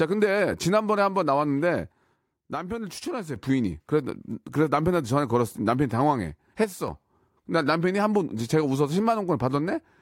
자, 근데 지난번에 한번 나왔는데 남편을 추천하세요, 부인이. 그래서 그래서 남편한테 전화 걸었어. 남편이 당황해. 했어. 나 남편이 한번 제가 웃어서 10만 원권을 받았네.